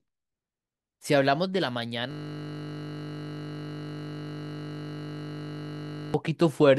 Si hablamos de la mañana poquito fuerte